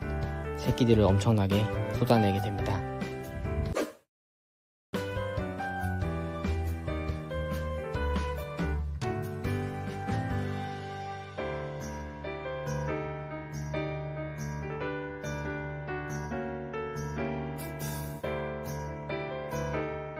새끼들을 엄청나게 쏟아내게 됩니다.